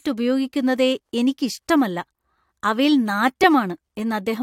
ഉപയോഗിക്കുന്നതേ എനിക്ക് ഇഷ്ടമല്ല , "അവയിൽ നാറ്റമാണ്" എന്ന് അദ്ദേഹം